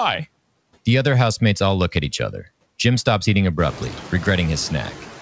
pie. The other housemates all look at each other. Jim stops eating abruptly, regretting his snack.